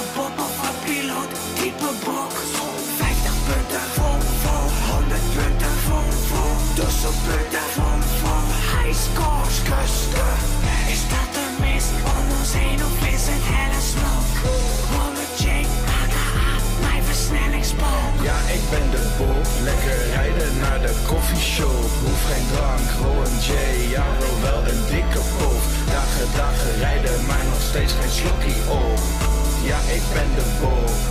bob of een piloot, diepe brok punten vol, 100 punten vol, vol punten vol, High scores, kusten Is dat een mist om ons heen of is het helle smoke? Roller Jake, aka mijn versnellingsboom Ja, ik ben de bob, lekker rijden naar de koffieshop Hoef geen drank, een J, ja wil wel een dikke pof Dagen, dagen rijden, maar nog steeds geen slokkie op Ja, ik ben de bob